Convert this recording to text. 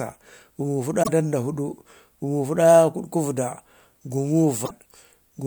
gumu fudu dandafudu, gumu fudu ayawo kutkuvida, gumu vad,